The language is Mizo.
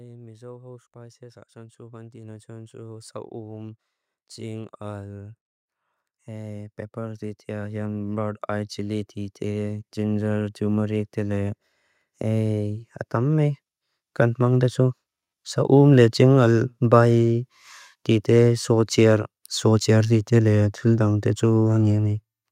Hei, miso ho spaise saksansu wan tina tsansu saum tsin al. Hei, pepa ri tia hian rar ai tsili tite jinsar tiu marik tile. Hei, atam me kantmang tetsu. Saum le tsin al bai tite so tiar, so tiar tite le tildang tetsu anjeni.